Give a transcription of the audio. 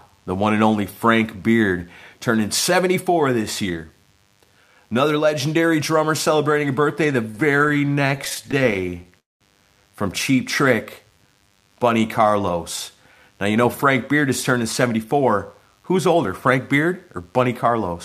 the one and only Frank Beard, turning 74 this year. Another legendary drummer celebrating a birthday the very next day from Cheap Trick, Bunny Carlos. Now, you know Frank Beard is turning 74. Who's older, Frank Beard or Bunny Carlos?